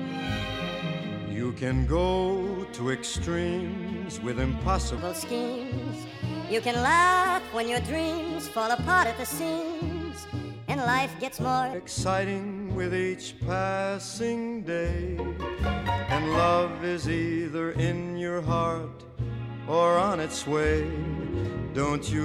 You can go to extremes with impossible schemes. You can laugh when your dreams fall apart at the seams. And life gets more exciting with each passing day. And love is either in your heart or on its way. Don't you